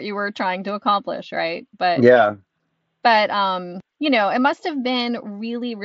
you were trying to accomplish, right? But yeah. But um, you know, it must have been really